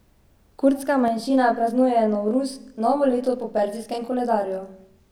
Kurdska manjšina praznuje novruz, novo leto po perzijskem koledarju.